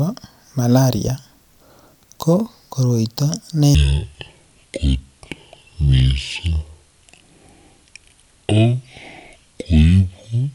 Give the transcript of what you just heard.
malaria kokotoito neya kot missing' ok koibu